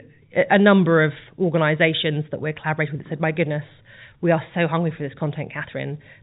a number of organisations that we're collaborating with that said, "My goodness, we are so hungry for this content, Catherine.